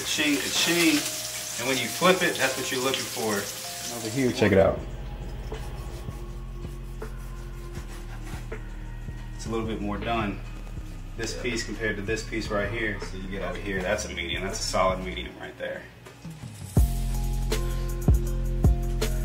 Ka-ching, ka-ching. And when you flip it, that's what you're looking for. Over here, check it out. It's a little bit more done. This piece compared to this piece right here. So you get over here, that's a medium. That's a solid medium right there.